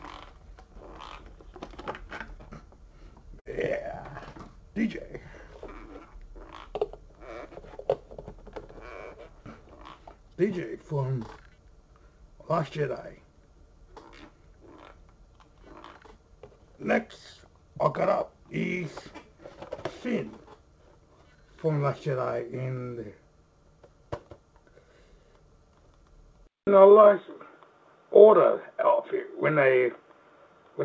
Last Jedi. Next, I got up is Finn from Last Jedi in the in the last order outfit when they when they got